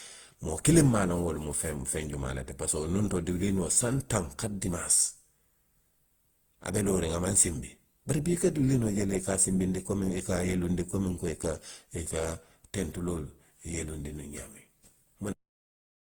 moo kiliŋ maŋ a loŋ wolu mu feŋ, feŋ jumaa le ti, parisiko nuŋ to, duwiliinoo saŋ taŋ kaati dimaasi, a be looriŋ, a maŋ sinbi. Bari bii i ka duwiliinoo je le i ka a sinbindi komi, i ka a yeelundi komi ko i ka, i ka tentuloo yeelundi nuŋ ňaamiŋ. muŋ